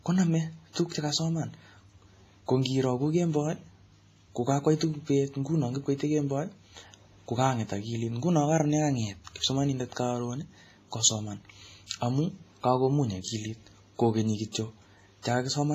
koname tuguk che kasoman. Ko ngiro ko kemboi, ko kakwai tuguk beet. Nguno ngipkoite kemboi, ko kakonget akilit. Nguno ko kararan yekanget kipsomanindet karon kosoman, amu, kakomuny akilit kokenyi kityo che kakisoman